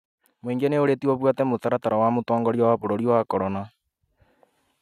Mũingĩ nĩ ũrĩtio ũbuate mũtaratara wa mũtongoria wa bũrũri wa korona